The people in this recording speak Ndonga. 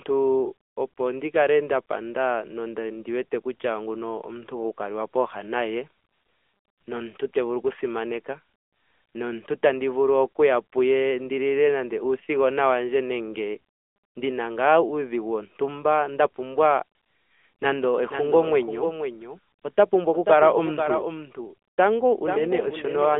opo ndi kale nda panda nondi wete kutya nguno omuntu goku kaliwa pooha naye. nomuntu te vulu oku simaneka. nomuntu tandi vulu okuya puye. ndi lile nando uuthigona wandje nenge ndina ngaa uudhigu wontumba nda pumbwa nando ehungomwenyo. ota pumbwa oku kala omuntu. tango unene shono